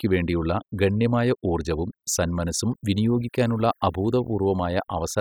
ഗണ്യമായ ഊർജവും സന്മനസ്സും വിനിയോഗിക്കാനുള്ള അഭൂതപൂർവമായ